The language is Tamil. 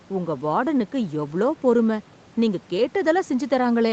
உங்க வாடனுக்கு எவ்ளோ பொறும... நீங்க கேட்டதெல்லாம் செஞ்சு தர்றாங்களே...